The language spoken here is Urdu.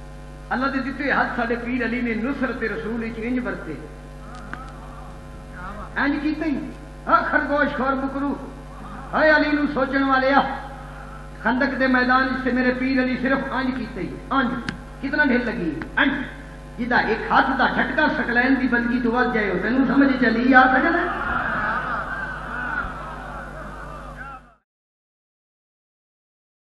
اللہ دے دیتے پیر علی نے نصرت رسول انج برتے اج کیتے کئی ہر خرگوش خور بکرو ہر علی نو سوچن والے آ خندق دے میدان سے میرے پیر علی صرف آنج کیتے تھی آنج کتنا ڈھل لگی آنج جدا ایک ہاتھ دا جھٹکا سکلین دی بندگی تو وقت جائے ہو تینو سمجھ چلی یا سکل ہے علی دی یہ سرکت دا مول